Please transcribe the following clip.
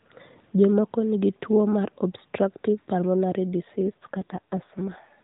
Jomoko nigi tuwo mar obstructive pulmonary disease (COPD) kata asthma.